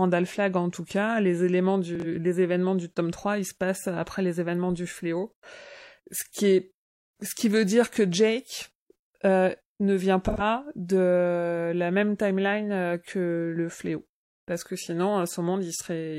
Randall Flagg en tout cas, les éléments du les événements du tome 3, ils se passent après les événements du fléau. Ce qui est ce qui veut dire que Jake euh, ne vient pas de la même timeline euh, que le fléau. Parce que sinon, euh, son monde, il serait,